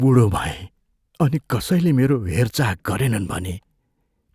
बुढो भएँ अनि कसैले मेरो हेरचाह गरेनन् भने